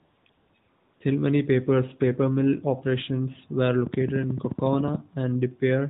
Thilmany Papers paper mill operations were located in Kaukauna and De Pere,